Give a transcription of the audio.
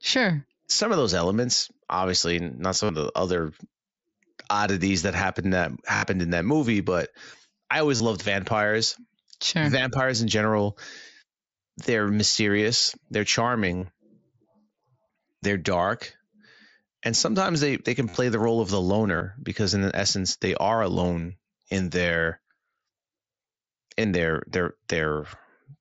sure some of those elements, obviously, not some of the other oddities that happened that happened in that movie, but I always loved vampires. Sure. Vampires in general, they're mysterious, they're charming, they're dark, and sometimes they they can play the role of the loner because in essence they are alone in their in their their their